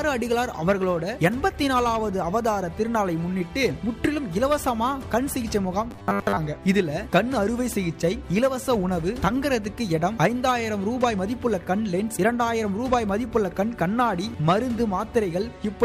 அடிகளார் அவர்களோட அவரோட எண்பத்தி நாலாவது அவதார திருநாளை முன்னிட்டு முற்றிலும் இலவசமா கண் சிகிச்சை முகாம் நடத்துறாங்க இதுல கண் அறுவை சிகிச்சை இலவச உணவு தங்குறதுக்கு இடம் ஐந்தாயிரம் ரூபாய் மதிப்புள்ள கண் லென்ஸ் இரண்டாயிரம் ரூபாய் மதிப்புள்ள கண் கண்ணாடி மருந்து மாத்திரைகள் இப்படி